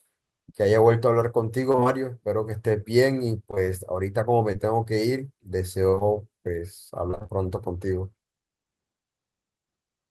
que haya vuelto a hablar contigo, Mario. Espero que estés bien y pues ahorita como me tengo que ir, deseo pues hablar pronto contigo.